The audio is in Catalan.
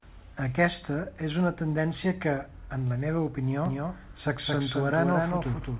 Aquesta és una tendència que, en la meva opinió, s'accentuarà en el futur.